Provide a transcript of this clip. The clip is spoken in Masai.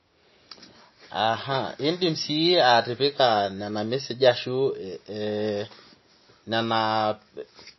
In'dim sii atipika nena meseji ashu nena